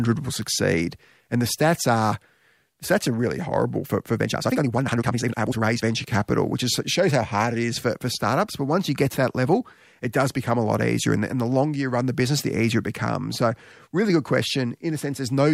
will succeed. And the stats are the stats are really horrible for, for venture. So I think only one in 100 companies is even able to raise venture capital, which is, shows how hard it is for, for startups. But once you get to that level, it does become a lot easier. And the, and the longer you run the business, the easier it becomes. So, really good question. In a sense, there's no